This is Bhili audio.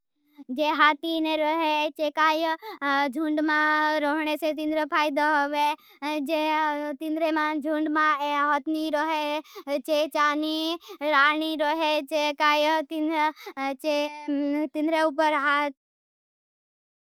जे हाथीने रोहे चे काई जुन्द मा रोहने से तिन्दर फाइद होगे। जे तिन्दरे मा जुन्द मा हतनी रोहे चे चानी राणी रोहे। जे काई तिन्दरे उपर हाथी उपर ने कुछ अंग